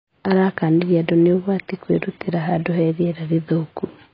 Arakanirie andũ ni ũgwati kwĩrutera hadũ he rĩera rithũku